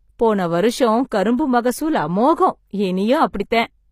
போன வருஷம் கரும்பு மகசூல் அமோகம்! இனியும் அப்படித்தே .